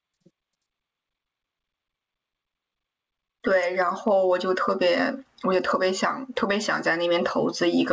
对，然后我就特别，我就特别想，特别想在那边投资一